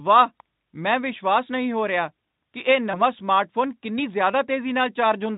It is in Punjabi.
ਵਾਹ, ਮੈਂ ਵਿਸ਼ਵਾਸ ਨਹੀਂ ਹੋ ਰਿਹਾ ਕਿ ਇਹ ਨਵਾਂ ਸਮਾਰਟਫੋਨ ਕਿੰਨੀ ਜ਼ਿਆਦਾ ਤੇਜ਼ੀ ਨਾਲ ਚਾਰਜ ਹੁੰਦਾ